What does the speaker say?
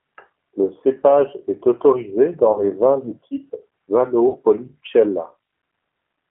Le cépage est autorisé dans les vins du type Valpolicella.